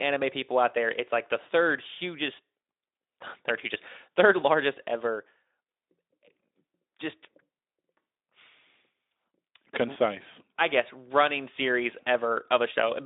anime people out there, it's like the third hugest, third hugest, third largest ever, just concise. I guess running series ever of a show,